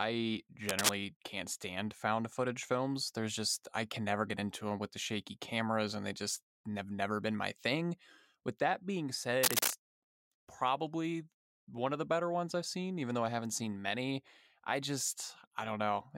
I generally can't stand found footage films. There's just, I can never get into them with the shaky cameras and they just have never been my thing. With that being said, it's probably one of the better ones I've seen, even though I haven't seen many. I just, I don't know.